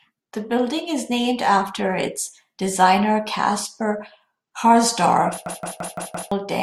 The building is named after its designer Caspar Harsdorff,